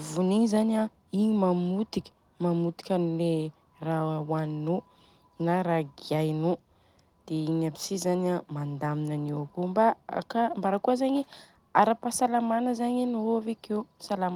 Vavony igny zani an igny mamotika mamotikan'le raha hoaninô na raha giainô dia igny aby si zany mandamina anio akô mba ka mbarakôa zany ara-pahasalamana zany anô avekeo, salama